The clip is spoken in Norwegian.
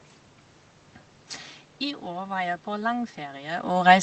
I år var jeg på langferie og reiste